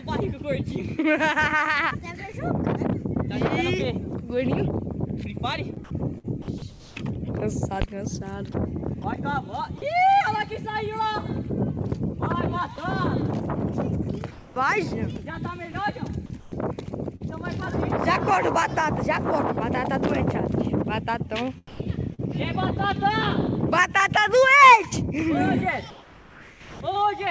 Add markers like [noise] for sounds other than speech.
do barrigo gordinho. [laughs] tá jogando. Tá jogando Gordinho? Free Fire? Cansado, cansado. Vai cá, tá, vai. Ih, olha lá saiu, ó. Vai, matando. Vai, Jean. Já tá melhor, João? Então vai Já corta, batata, já corta. Batata tá doente, já. Batatão. Vem, batata! Tá, tá doente! Ô, Rogério! Ô, Rogério!